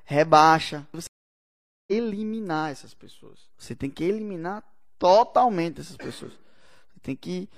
rebaixa. Você eliminar essas pessoas. Você tem que eliminar totalmente essas pessoas. Você tem que